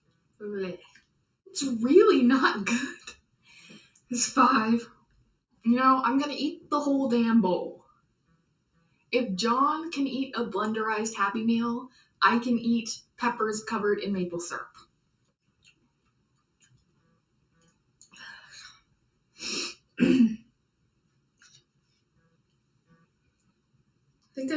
Blech. It's really not good. It's five. You know, I'm gonna eat the whole damn bowl. If John can eat a blenderized Happy Meal, I can eat peppers covered in maple syrup.